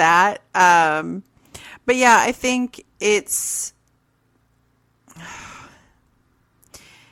that. Um, but yeah, I think it's